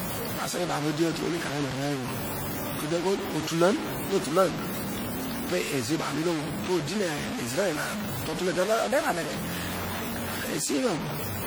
aseghe nibaal odi atoloom reoni karab enaro rooy obho podi aghol mo tulan. matula poezira iibagheni ilonu poezira he enaan totulangha odeghe radeghe. esona